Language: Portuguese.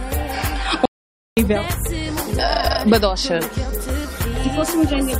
incrível. Uh, badocha. Se fosse um gênio